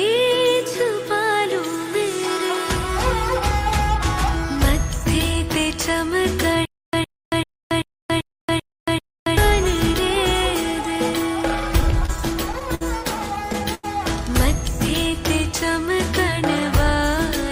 में छुपा लो मेरे मत्थे पे चमकन बन रे दे मत्थे पे चमकन बाल